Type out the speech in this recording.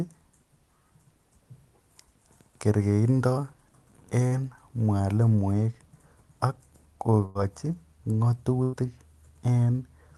kerkeindo en mwalimuek ak kokochi ngotutik en